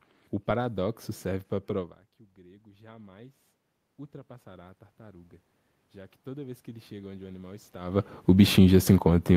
O paradoxo serve para provar que o grego jamais ultrapassará a tartaruga, já que toda vez que ele chega onde o animal estava, o bichinho já se encontra em